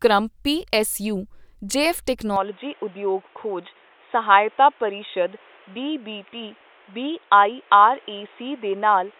ਉਪਕ੍ਰਮ PSU, ਜੈਵ technology ਉਦਯੋਗ ਖੋਜ ਸਹਾਇਤਾ ਪਰਿਸ਼ਦ ਡੀਬੀਟੀ ਬੀਆਈਆਰਏਸੀ ਦੇ ਨਾਲ